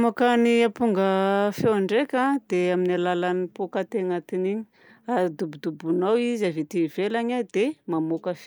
famoakan'ny aponga feo ndraika a dia amin'ny alalan'ny paokaty agnatiny igny; dobodobohinao izy avy aty ivelany a dia mamoaka